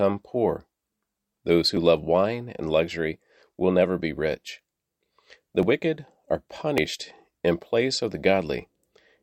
become poor. Those who love wine and luxury will never be rich. The wicked are punished in place of the godly,